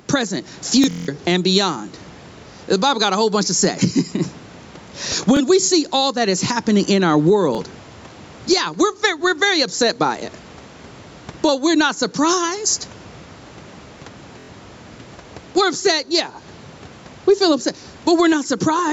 present, future, and beyond. The Bible got a whole bunch to say. when we see all that is happening in our world, yeah, we're, we're very upset by it, but we're not surprised. We're upset, yeah. We feel upset, but we're not surprised.